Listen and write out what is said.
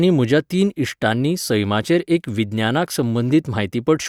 आनी म्हज्या तीन इश्टांनी सैमाचेर एक विज्ञानाक संबंदीत म्हायतीपट